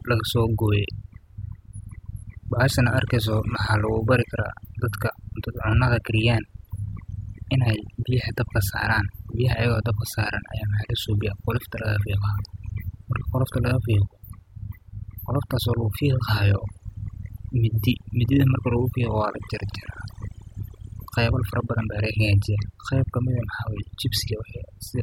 lakasogoye, bahashan aa arkeyso waxa lakubarikara dadka cunadha kariyan inay biyaha dabka saaran, kadibna kolofta lakafiigax ayado midi la isticmalayo, kadibna lakahagajiya nocyo kala duban sidha jipsiga iyo